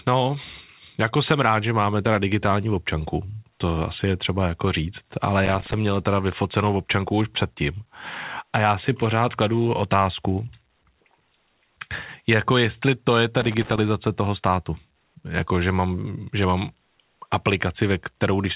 no, jako jsem rád, že máme teda digitální občanku, to asi je třeba jako říct, ale já jsem měl teda vyfocenou občanku už předtím a já si pořád kladu otázku, jako jestli to je ta digitalizace toho státu. Jako, že mám, že mám aplikaci, ve kterou když